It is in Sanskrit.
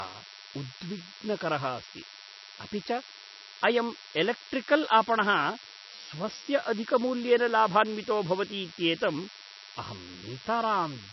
उद्विग्नकरः अस्ति, अपि च अयम् एलेक्ट्रिकल् आपणः स्वस्य अधिकमूल्येन लाभान्वितो भवति इत्येतम् अहं नितरां